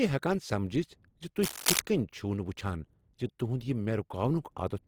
یِہ ہیکن سمجِتھ زِ تُہۍ کِتھ کٔنۍ چھو نہٕ وُچھان زِ تُہند یِہ مےٚ رُکاونُک عادت